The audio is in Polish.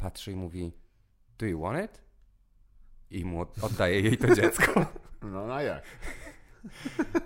patrzy i mówi, do you want it? I mu oddaje jej to dziecko. No a no jak?